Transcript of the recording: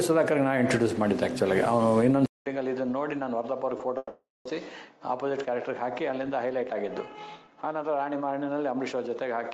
ಸುಧಾಕರ್ಗೆ ನಾನು ಇಂಟ್ರೊಡ್ಯೂಸ್ ಮಾಡಿದ್ದೆ ಆ್ಯಕ್ಚುಲಾಗಿ ಅವನು ಇನ್ನೊಂದು ಶೂಟಿಂಗಲ್ಲಿ ಇದನ್ನು ನೋಡಿ ನಾನು ವರ್ಧಪ್ಪ ಫೋಟೋ ತೋರಿಸಿ ಆಪೋಸಿಟ್ ಕ್ಯಾರೆಕ್ಟರ್ಗೆ ಹಾಕಿ ಅಲ್ಲಿಂದ ಹೈಲೈಟ್ ಆಗಿದ್ದು ಆನಂತರ ರಾಣಿ ಮಾರಣಿನಲ್ಲಿ ಅಂಬರೀಷ್ ಅವ್ರ ಜೊತೆಗೆ ಹಾಕಿ